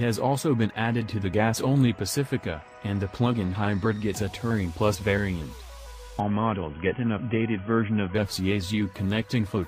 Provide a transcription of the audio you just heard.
has also been added to the gas-only Pacifica, and the plug-in hybrid gets a Touring Plus variant. All models get an updated version of FCA's U-Connect